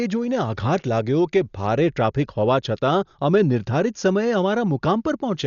એ જોઈને આઘાત લાગ્યો કે ભારે ટ્રાફિક હોવા છતાં અમે નિર્ધારિત સમયે અમારા મુકામ પર પહોંચ્યા!